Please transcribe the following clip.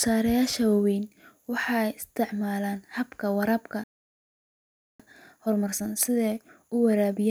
Soosaarayaasha waaweyni waxay isticmaalaan hababka waraabka horumarsan si ay u waraabiyaan